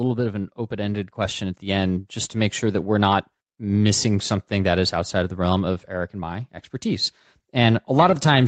bit of an open-ended question at the end, just to make sure that we're not missing something that is outside of the realm of Eric and my expertise. And a lot of times